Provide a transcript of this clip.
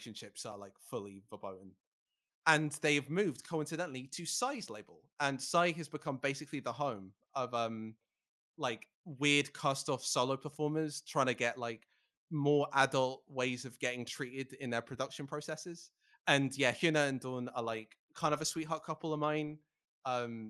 relationships are like fully verboten and they've moved coincidentally to Psy's label, and Psy has become basically the home of um like weird cast off solo performers trying to get like more adult ways of getting treated in their production processes. And yeah, Hyuna and Dawn are like kind of a sweetheart couple of mine, um,